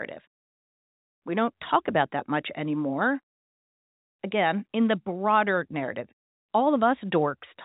narrative. We don't talk about that much anymore. Again, in the broader narrative, all of us dorks